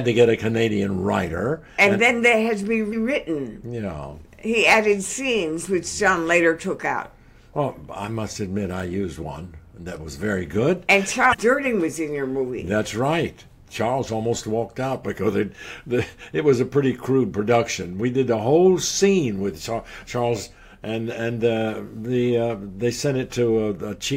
to get a Canadian writer. And, and then that has to be rewritten. Yeah. He added scenes, which John later took out. Well, oh, I must admit, I used one that was very good. And Charles Durning was in your movie. That's right. Charles almost walked out because it, the, it was a pretty crude production. We did the whole scene with Charles, and and uh, the uh, they sent it to a, a cheap.